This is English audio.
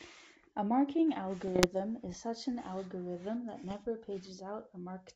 A marking algorithm is such an algorithm that never pages out a marked